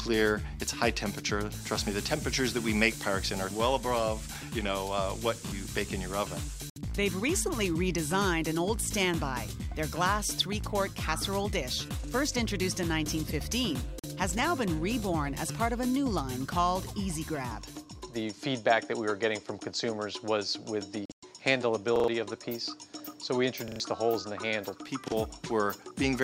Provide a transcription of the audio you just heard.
clear, it's high temperature. Trust me, the temperatures that we make Pyrex in are well above, you know, uh, what you bake in your oven. They've recently redesigned an old standby, their glass three quart casserole dish, first introduced in 1915, has now been reborn as part of a new line called Easy Grab. The feedback that we were getting from consumers was with the handleability of the piece. So we introduced the holes in the handle. People were being